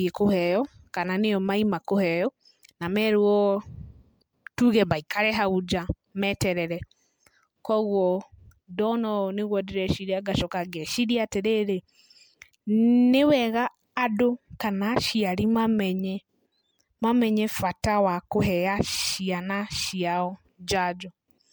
kũheyo, kana nĩyo mauma kũheyo na merwo tuge maikare hau nja meterere, koguo ndona ũũ nĩguo ndĩreciria ngacoka ngeciria atĩrĩrĩ, nĩ wega andũ kana aciari mamenye bata wa kũheaga ciana ciao njanjo,